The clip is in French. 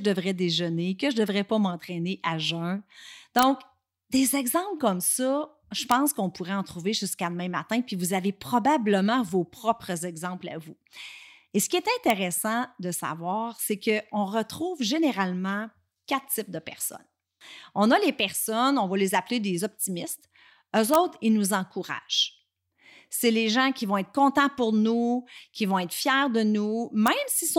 devrais déjeuner, que je devrais pas m'entraîner à jeûne. Donc, des exemples comme ça, je pense qu'on pourrait en trouver jusqu'à demain matin, puis vous avez probablement vos propres exemples à vous. Et ce qui est intéressant de savoir, c'est qu'on retrouve généralement quatre types de personnes. On a les personnes, on va les appeler des optimistes. Eux autres, ils nous encouragent. C'est les gens qui vont être contents pour nous, qui vont être fiers de nous, même s'ils ne